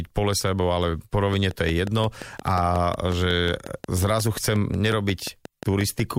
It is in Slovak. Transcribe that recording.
po lese, ale po rovine to je jedno a že zrazu chcem nerobiť turistiku,